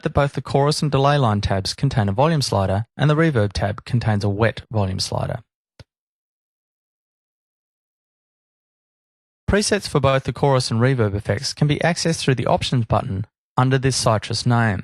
that both the chorus and delay line tabs contain a volume slider and the reverb tab contains a wet volume slider. Presets for both the chorus and reverb effects can be accessed through the Options button under this Sytrus name.